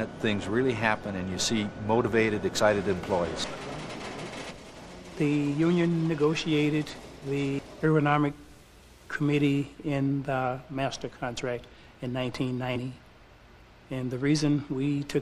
it, things really happen and you see motivated, excited employees. The union negotiated the ergonomic committee in the master contract in 1990. And the reason we took